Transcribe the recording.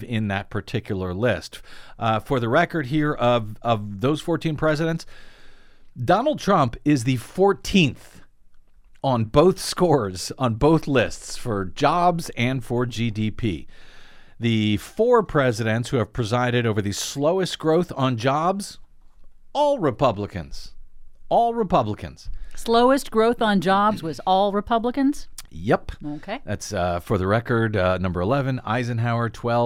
in that particular list. Uh, for the record here of, of those 14 presidents, Donald Trump is the 14th on both scores, on both lists for jobs and for GDP. The four presidents who have presided over the slowest growth on jobs, all Republicans all Republicans. Slowest growth on jobs was all Republicans? Yep. Okay. That's uh, for the record uh, number 11, Eisenhower, 12,